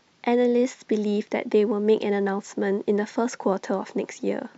analysts believe that they will make an announcement in the first quarter of next year